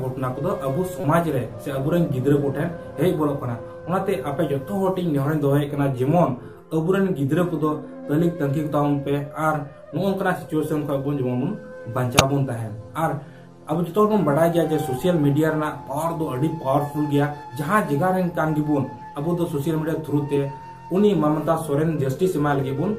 घटना को अब समाज रे से अब गिद्रे को हे बोलो आपे जो तो हटी नेहरें दहेना जेमन अबुरन गिद्रे को दो तलिक तंकी को ताउन पे आर नोंकना सिचुएशन को बन जमन बंचा बन तहन आर अब जो तो बड़ा गया जे सोशल मीडिया ना पावर दो अड़ी पावरफुल गया जहां जगह रेन कान गिबुन अब दो सोशल मीडिया थ्रू ते उनी ममता सोरेन जस्टिस एमा लगे बन